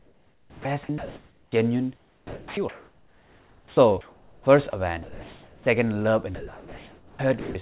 presence, genuine and pure. So first awareness, second love and compassion, third